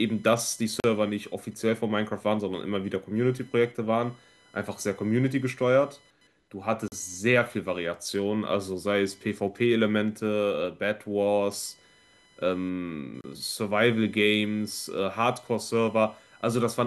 eben, dass die Server nicht offiziell von Minecraft waren, sondern immer wieder Community-Projekte waren, einfach sehr Community gesteuert. Du hattest sehr viel Variation, also sei es PvP-Elemente, äh, Bed Wars, ähm, Survival Games, äh, Hardcore-Server. Also das waren